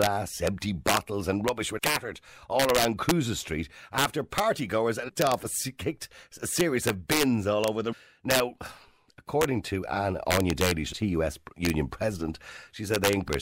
glass, empty bottles, and rubbish were scattered all around Cruises Street after partygoers kicked off a, kicked a series of bins all over the Now, According to Anne Anya Daly, she TUS union president, she said they encourage members